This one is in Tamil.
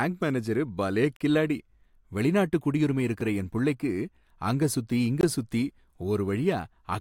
பேங்க் மேனேஜரு பலே கில்லாடி! வெளிநாட்டு குடியுரிமை இருக்குற என் புள்ளைக்கு அங்க சுத்தி இங்க சுத்தி ஒரு வழியா